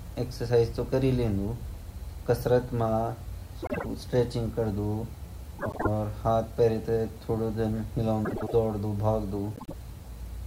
कुत्ता जु गली माँ रंदा उ है कस्रत कर ल्यांदा किलेकी उ ता सारा दिन चलिया छिन अर जु घर म बैठ्या कुत्ता छिन वे ते भी भोत ज़रूरी ची कि हम वेते कस्रत करे दे, कस्रत करोणो उते भेर घूमोंड उई उँगु कस्रत ची। योक घंटा सुबेरी योक घंटा श्याम ते उते ग़ुमे सकदा।